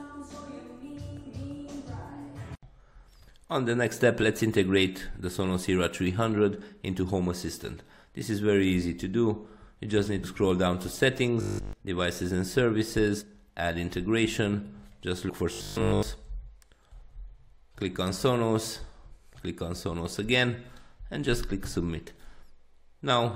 On the next step, let's integrate the Sonos Era 300 into Home Assistant. This is very easy to do. You just need scroll down to Settings, Devices and Services, Add Integration, just look for Sonos, click on Sonos, click on Sonos again, and just click Submit. Now